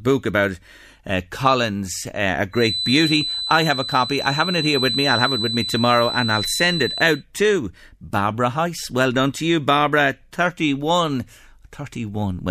book about it uh, Collins, uh, a great beauty. I have a copy. I haven't it here with me. I'll have it with me tomorrow and I'll send it out to Barbara Heiss. Well done to you, Barbara. 31. 31 when